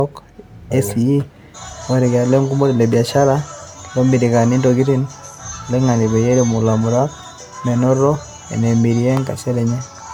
orok (ACEA) orekia lenkemore e biashara lomiriaki ntokitin toloingang'e peeretu lairemok lemurua menoto enemiria enkesare enye.